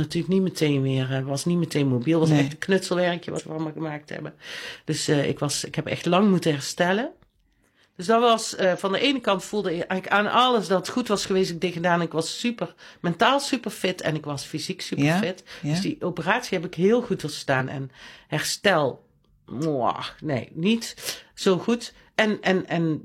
natuurlijk niet meteen weer, eh, was niet meteen mobiel. was echt een knutselwerkje wat we me gemaakt hebben. Dus eh, ik, was, ik heb echt lang moeten herstellen. Dus dat was, eh, van de ene kant voelde ik aan alles dat goed was geweest. Ik deed gedaan, ik was super, mentaal super fit en ik was fysiek super fit. Dus die operatie heb ik heel goed doorstaan. En herstel, mwah, nee, niet zo goed. En, en, en